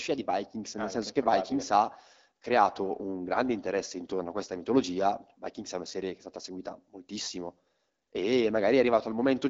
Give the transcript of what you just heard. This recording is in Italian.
scia di Vikings, nel anche, senso che Vikings ha creato un grande interesse intorno a questa mitologia. Vikings è una serie che è stata seguita moltissimo e magari è arrivato al momento